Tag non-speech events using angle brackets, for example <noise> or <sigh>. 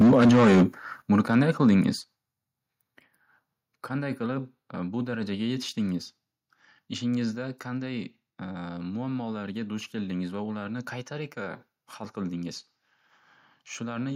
Bu ajoyib. Buni qanday qildingiz? Qanday qilib bu darajaga yetishdingiz? Ishingizda qanday <hesitation> muammolarga duch keldingiz va ularni qay tariqa hal qildingiz? Shularni